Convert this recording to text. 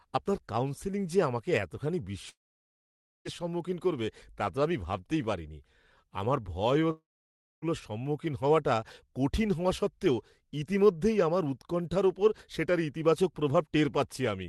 আপনার কাউন্সেলিং যে আমাকে এতখানি বিস্ময়ের সম্মুখীন করবে তা তো আমি ভাবতেই পারিনি! আমার ভয় ও সম্মুখীন হওয়াটা কঠিন হওয়া সত্ত্বেও ইতিমধ্যেই আমার উৎকণ্ঠার ওপর সেটার ইতিবাচক প্রভাব টের পাচ্ছি আমি।